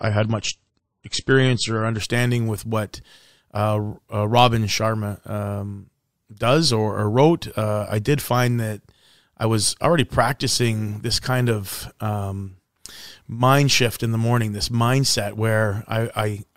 I had much experience or understanding with what uh, uh, Robin Sharma um, does or, or wrote. I did find that I was already practicing this kind of um, mind shift in the morning, this mindset where I, I,